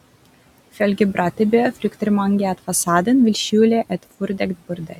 Ifølge Brattebø frykter mange at fasaden vil skjule et fordekt bordell.